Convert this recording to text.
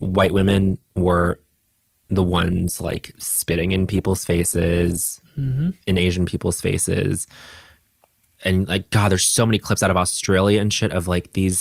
white women were the ones like spitting in people's faces, mm-hmm. in Asian people's faces. And like, God, there's so many clips out of Australia and shit of like these